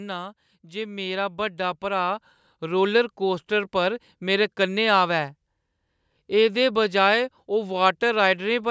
चाह्न्नां जे मेरा बड्डा भ्राऽ रोलरकोस्टर पर मेरे कन्नै आवै। एह्दे बजाए ओह् वाटर राइडें